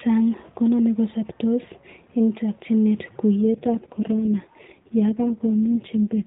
chechang koname kosaptos en chakinet kuyiet ap Corona yakangomuch en